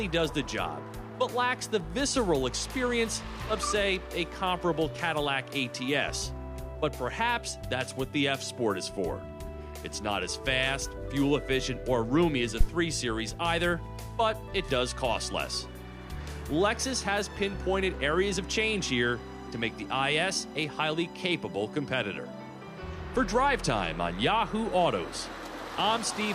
does the job, but lacks the visceral experience of, say, a comparable Cadillac ATS. But perhaps that's what the F Sport is for. It's not as fast, fuel efficient, or roomy as a 3 Series either, but it does cost less. Lexus has pinpointed areas of change here to make the IS a highly capable competitor. For Drive Time on Yahoo Autos, I'm Steve